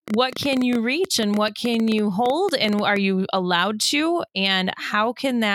what can you reach and what can you hold and are you allowed to and how can